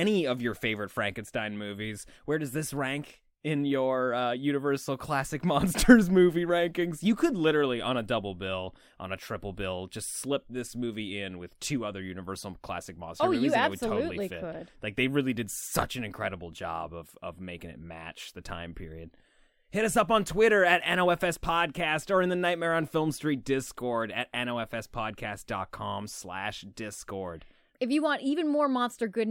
any of your favorite Frankenstein movies. Where does this rank? in your uh, Universal Classic Monsters movie rankings. You could literally, on a double bill, on a triple bill, just slip this movie in with two other Universal Classic Monsters oh, movies, and it would totally fit. Could. Like they really did such an incredible job of of making it match the time period. Hit us up on Twitter at NOFS Podcast or in the Nightmare on Film Street Discord at NOFSpodcast.com slash Discord. If you want even more monster goodness,